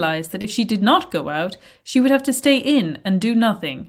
realized that if she did not go out, she would have to stay in and do nothing.